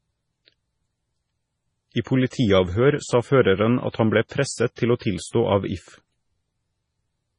I politiavhør sa føreren at han ble presset til å tilstå av If.